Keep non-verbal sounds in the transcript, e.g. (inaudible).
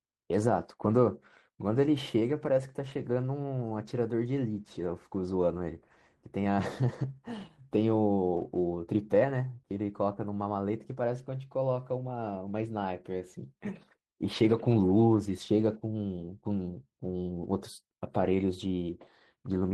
exato. Quando, quando ele chega, parece que tá chegando um atirador de elite. Eu fico zoando ele. Que tem a... (laughs) tem o, o tripé, né? Que ele coloca numa maleta que parece que a gente coloca uma, uma sniper, assim. E chega com luzes, chega com, com, com outros aparelhos de, de